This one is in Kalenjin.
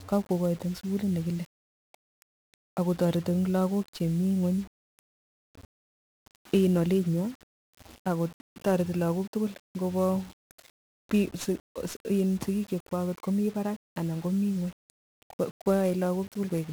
kokoito eng sukulit nekile, akotoretii logook chemi gwony ako toreti logook tugul ngobo book sigiik chemi barak anan komi ngwony, koyoe logook tugul